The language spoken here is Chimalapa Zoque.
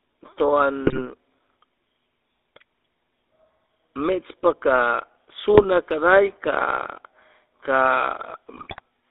tʉwan mechpa sunaca hay ca ca